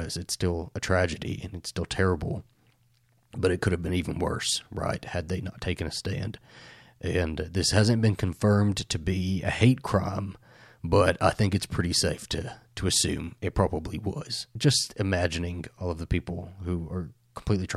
It's still a tragedy, and it's still terrible, but it could have been even worse, right? Had they not taken a stand. And this hasn't been confirmed to be a hate crime but I think it's pretty safe to to assume it probably was. Just imagining all of the people who are completely